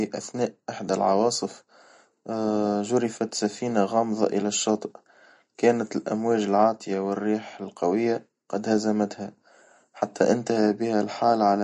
أثناء إحدى العواصف جرفت سفينة غامظة إلى الشاطئ، كانت الأمواج العاتية والريح القوية قد هزمتها، حتى انتهى بها الحال على